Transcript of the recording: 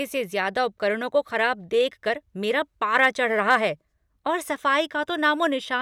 से ज़्यादा उपकरणों को खराब देख कर मेरा पारा चढ़ रहा है। और सफ़ाई का तो नामो निशान